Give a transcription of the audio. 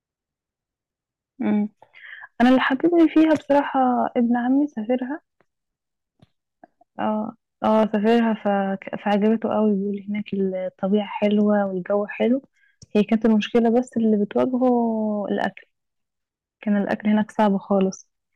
مم. انا اللي حببني فيها بصراحه ابن عمي سافرها اه اه سافرها ف... فعجبته قوي بيقول هناك الطبيعه حلوه والجو حلو هي كانت المشكله بس اللي بتواجهه الاكل كان الاكل هناك صعب خالص